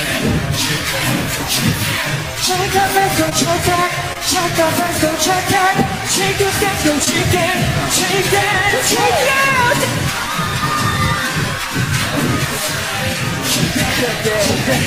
Check out that go check out Check out that go check out Check out that go check out Check out